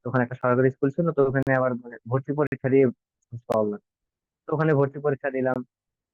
তো ওখানে একটা সরকারি স্কুল ছিল তো ওখানে আবার মানে ভর্তি পরীক্ষা দিয়ে পাওয়া তো ওখানে ভর্তি পরীক্ষা দিলাম